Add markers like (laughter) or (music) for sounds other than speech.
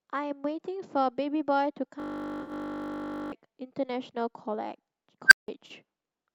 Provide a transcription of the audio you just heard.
I am waiting for Babyboy to come International (unintelligible) College